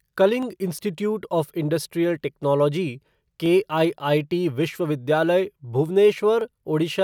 Kalinga institute of industrial technology, KIIT विश्वविद्यालय, भुवनेश्वर, ओडिशा,